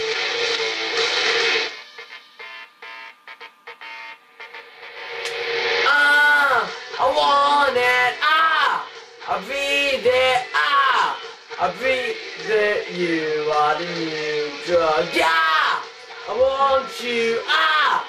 I want it. Ah, I'll be there. Ah, I'll be there. You are the new drug. Yeah, I want you. Ah,